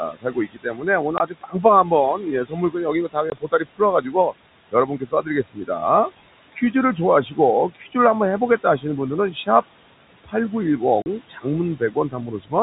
아, 살고 있기 때문에 오늘 아주 빵빵 한번 예, 선물 그냥 여기 는다 그냥 보따리 풀어가지고 여러분께 쏴드리겠습니다. 퀴즈를 좋아하시고 퀴즈를 한번 해보겠다 하시는 분들은 샵 8910 장문 100원 단문 오시면